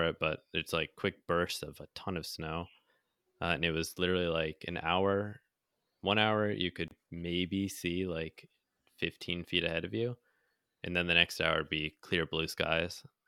it, but it's like quick bursts of a ton of snow, uh, and it was literally like an hour, one hour. You could maybe see like 15 feet ahead of you, and then the next hour would be clear blue skies